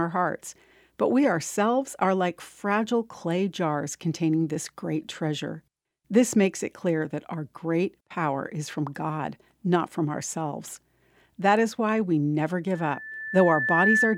hearts, but we ourselves are like fragile clay jars containing this great treasure. This makes it clear that our great power is from God, not from ourselves. That is why we never give up. Though our bodies are